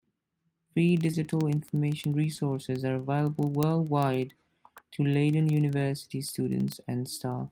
These digital information resources are available worldwide to Leiden University students and staff.